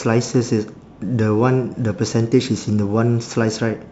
slices is the one the percentage is in the one slice right